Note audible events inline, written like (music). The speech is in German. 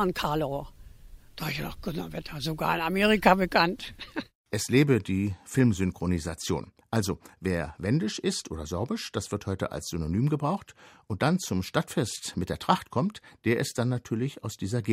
ein Karlauer. Da habe ich gedacht, Gott, er sogar in Amerika bekannt. (laughs) Es lebe die Filmsynchronisation. Also, wer wendisch ist oder sorbisch, das wird heute als Synonym gebraucht, und dann zum Stadtfest mit der Tracht kommt, der ist dann natürlich aus dieser